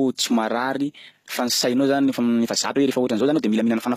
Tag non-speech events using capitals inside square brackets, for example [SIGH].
tsy marary fa ny sainao zany efa [HESITATION] efa zatra hoe rehefa ohatran'izao zany nao de mila mihinana fanafody